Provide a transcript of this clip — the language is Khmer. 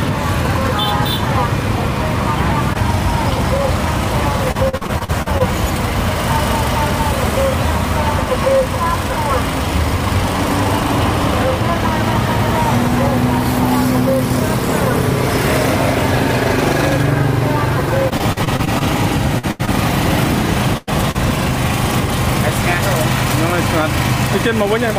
មកវិញហើយប